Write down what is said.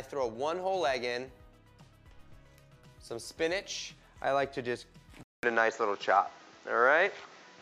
throw one whole egg in, some spinach. I like to just give it a nice little chop, all right?